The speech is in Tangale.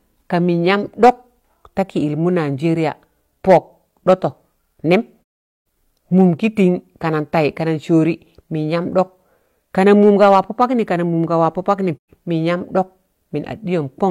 kamịn yam dọk ta kịyịlmụ nanjeria pọk ɗọtọ nẹm mụụm kị tịk kan taị ka nan sọọrị mịn yam ɗọk kana mụụm ga waa pọ paknị kana mụụm ga waa pọ paknịm mịnyam ɗọk mịn at ɗịyọm